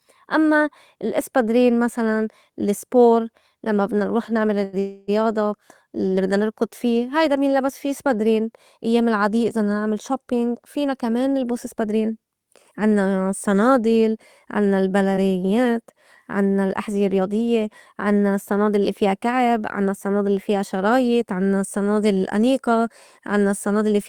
أمّا الإسبادرين مسلاً السبور لمّا بدنا نروح نعمل رياضة الّي بدنا نركُض في هيدا بينلبس في سبدرين، أيّام العاديّة إذا بدنا نعمل shopping فينا كمان نلُبس سبدرين، عنّا الصنادل، عنّا البلرينيات، عنّا الأحزية الرياضيّة، عنّا الصنادل الّي فيا كعب، عنّا الصنادل الّي فيا شرايط، عنّا الصندل الأنيقة، عنّا الصنادل الّي فيا